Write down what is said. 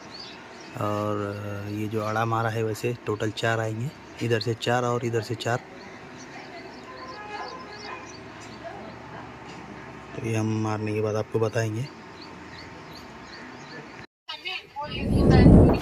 और ये जो अड़ा मारा है वैसे टोटल चार आएंगे इधर से चार और इधर से चार तो ये हम मारने के बाद आपको बताएंगे